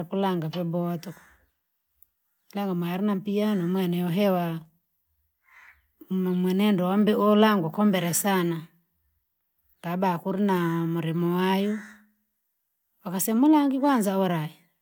arakulanga va boha tu, nara nampia nimwene wa hewa, numwenendo wa mbi ulangu umbere sana. Kaba kura mrenu wayuu. Wakasema mnangi kwanza orahi.